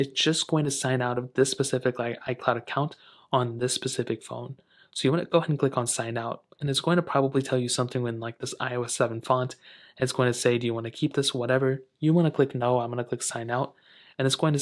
It's just going to sign out of this specific like, iCloud account on this specific phone. So you want to go ahead and click on sign out and it's going to probably tell you something in like this iOS 7 font. It's going to say, do you want to keep this, whatever. You want to click no, I'm going to click sign out. And it's going